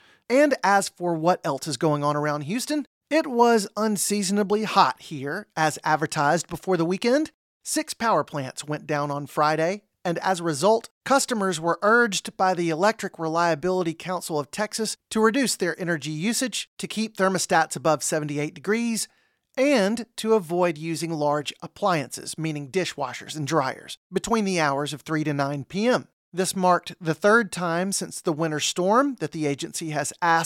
And as for what else is going on around Houston, it was unseasonably hot here, as advertised before the weekend. Six power plants went down on Friday, and as a result, customers were urged by the Electric Reliability Council of Texas to reduce their energy usage to keep thermostats above 78 degrees and to avoid using large appliances, meaning dishwashers and dryers, between the hours of 3 to 9 p.m. This marked the third time since the winter storm that the agency has asked